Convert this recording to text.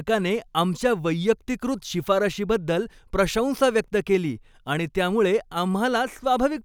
ग्राहकाने आमच्या वैयक्तिकृत शिफारशीबद्दल प्रशंसा व्यक्त केली आणि त्यामुळे आम्हाला स्वाभाविकपणे